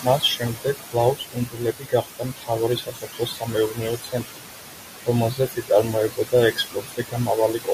მას შემდეგ ლაუს კუნძულები გახდა მთავარი სასოფლო სამეურნეო ცენტრი, რომელზეც იწარმოებოდა ექსპორტზე გამავალი